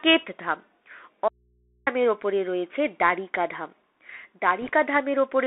সাকেত ধাম ধামের ওপরে রয়েছে দ্বারিকা ধাম দ্বারিকা ধামের ওপরে